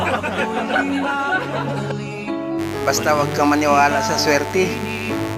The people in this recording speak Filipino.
Basta wag kang maniwala sa swerte.